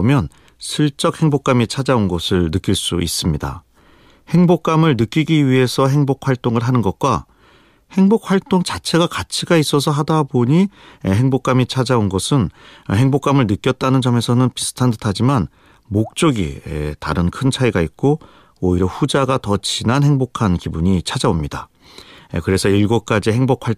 보면 슬쩍 행복감이 찾아온 것을 느낄 수 있습니다. 행복감을 느끼기 위해서 행복 활동을 하는 것과 행복 활동 자체가 가치가 있어서 하다 보니 행복감이 찾아온 것은 행복감을 느꼈다는 점에서는 비슷한 듯하지만 목적이 다른 큰 차이가 있고 오히려 후자가 더 진한 행복한 기분이 찾아옵니다. 예, 그래서 일곱 가지 행복